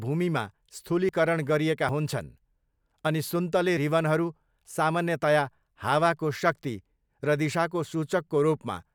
आधारभूमिमा स्थूलिकरण गरिएका हुन्छन् अनि सुन्तले रिबनहरू सामान्यतया हावाको शक्ति र दिशाको सूचकको रूपमा